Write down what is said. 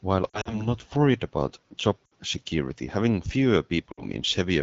While I am not worried about job security, having fewer people means a heavier